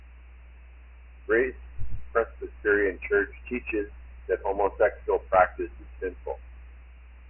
Grace Presbyterian Church teaches that homosexual practice is sinful.